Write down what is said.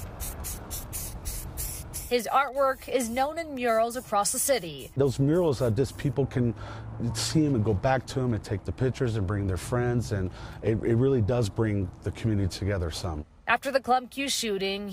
His artwork is known in murals across the city. Those murals that just people can see him and go back to him and take the pictures and bring their friends, and it, it really does bring the community together some. After the Club Q shooting,